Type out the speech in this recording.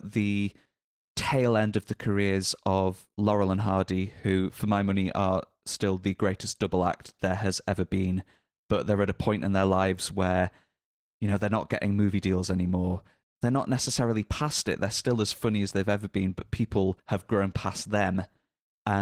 the tail end of the careers of Laurel and Hardy, who, for my money, are still the greatest double act there has ever been. But they're at a point in their lives where you know, they're not getting movie deals anymore. They're not necessarily past it. They're still as funny as they've ever been, but people have grown past them and